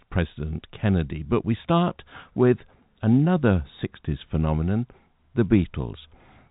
President Kennedy. But we start with another 60s phenomenon the Beatles